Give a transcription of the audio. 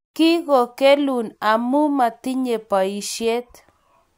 Kigogelun amu metinye boishiet